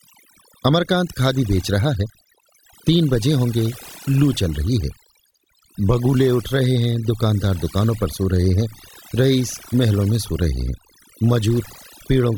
अमरकांत खादी बेच रहा है तीन बजे होंगे लू चल रही है बगुले उठ रहे हैं दुकानदार दुकानों पर सो रहे हैं रईस महलों में सो रहे हैं मजूर पेड़ों